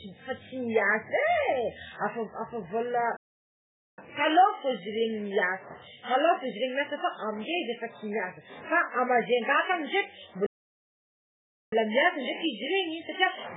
afa tsy miasa é afa afa vôla taloha fogna izy regny miasa taloha fogna izy regny miasa aminjey efa tsy miasa fa a Majunga kaky dreky mbola miasa dreky izy regny satria